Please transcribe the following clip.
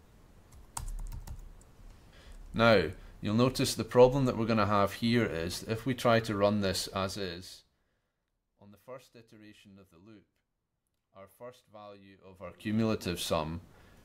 Now, you'll notice the problem that we're going to have here is if we try to run this as is, on the first iteration of the loop, our first value of our cumulative sum